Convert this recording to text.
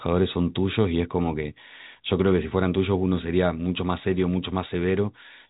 trabajadores son tuyos y es como que yo creo que si fueran tuyos uno sería mucho más serio, mucho más severo